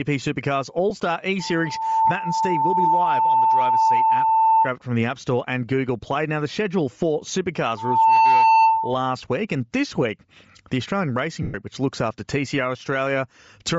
Supercars All Star E Series, Matt and Steve will be live on the driver's seat app. Grab it from the App Store and Google Play. Now, the schedule for Supercars was revealed last week, and this week, the Australian Racing Group, which looks after TCR Australia, Touring